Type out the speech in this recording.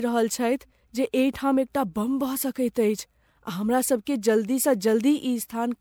रहल छथि जे एहि ठाम एक टा बम भऽ सकैत अछि आ हमरा सभकेँ जल्दीसँ जल्दी ई स्थान